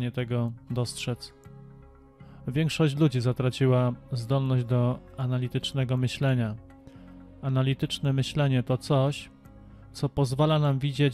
tego dostrzec. Większość ludzi zatraciła zdolność do analitycznego myślenia. Analityczne myślenie to coś, co pozwala nam widzieć